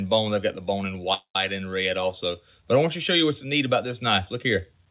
bone. They've got the bone in white and red also. But I want you to show you what's neat about this knife. Look here.